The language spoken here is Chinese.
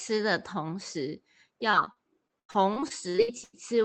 吃的同时，要同时一起吃